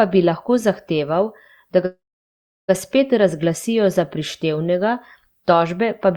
pa bi lahko zahteval, da ga spet razglasijo za prištevnega, tožbe pa